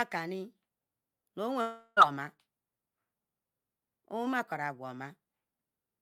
ya kani nu owen budon ona